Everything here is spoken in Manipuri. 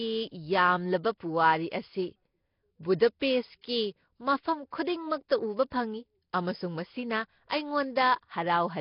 ꯌꯥꯝꯂꯕ ꯄꯨꯋꯥꯔꯤ ꯑꯁꯤ ꯕꯨꯗꯥꯄꯦꯁ꯭ꯠꯀꯤ ꯃꯐꯝ ꯈꯨꯗꯤꯡꯃꯛꯇ ꯎꯕ ꯐꯪꯢ, ꯑꯃꯁꯨꯡ ꯃꯁꯤꯅ ꯑꯩꯉꯣꯟꯗ ꯍꯔꯥꯎꯍꯜꯂꯤ